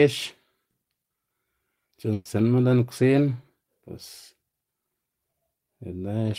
yex, c̲h̲u'nnstsinma lën ksin bos